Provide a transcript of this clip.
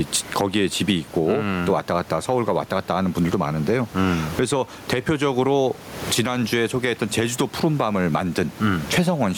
거기에 집이 있고 음. 또 왔다 갔다 서울과 왔다 갔다 하는 분들도 많은데요. 음. 그래서 대표적으로 지난주에 소개했던 제주도 푸른밤을 만든 음. 최성원